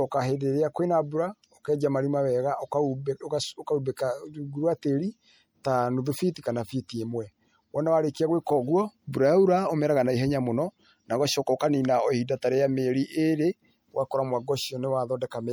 hĩndĩ ĩrĩa kwĩna mbura ũkenja marima wega ũkaumbĩka rungu rwa tĩĩri ta nuthu fiti kana fiti ĩmwe. Wona warĩkia gwĩka ũguo mbura yoira ũmeraga naihenya mũno na ũgacoka ũkanina o ihinda ta rĩa mĩeri ĩrĩ ũgakora mwanga ũcio nĩwathondeka